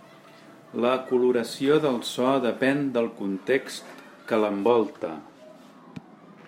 La coloració del so depèn del context que l'envolta.